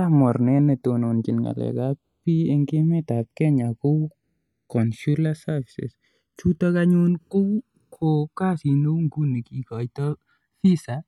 ap mornet ne tononchin ng'alek ap bii eng' emetap Kenya kou consular services chutok anyun ko kasit ne u nguni kikaitai Visa